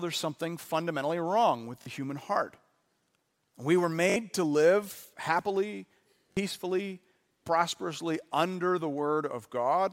there's something fundamentally wrong with the human heart. We were made to live happily, peacefully, prosperously under the Word of God.